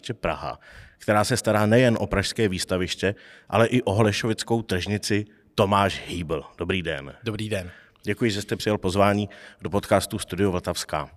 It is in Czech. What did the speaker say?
Praha, která se stará nejen o pražské výstaviště, ale i o holešovickou tržnici Tomáš Hýbl. Dobrý den. Dobrý den. Děkuji, že jste přijal pozvání do podcastu Studio Vltavská.